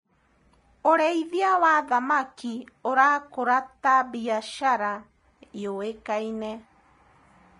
ũrĩithia wa thamaki ũrakũra ta mbiacara yũĩkaine.